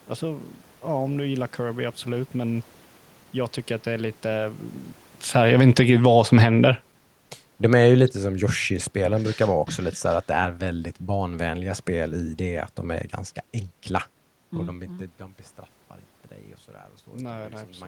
alltså, ja, om du gillar Kirby, absolut, men jag tycker att det är lite, mm, så här, jag vet inte vad som händer. De är ju lite som Yoshi-spelen brukar vara också, lite så här att det är väldigt barnvänliga spel i det att de är ganska enkla. Och de, mm, inte, mm. de bestraffar inte dig och sådär. så, liksom, man